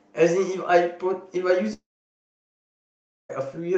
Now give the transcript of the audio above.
as in if I pro~ if I use a few